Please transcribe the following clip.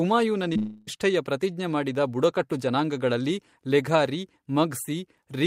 ಹುಮಾಯೂನನಿಗೆ ನಿಷ್ಠೆಯ ಪ್ರತಿಜ್ಞೆ ಮಾಡಿದ ಬುಡಕಟ್ಟು ಜನಾಂಗಗಳಲ್ಲಿ ಲೆಘಾರಿ, ಮಗ್ಸಿ,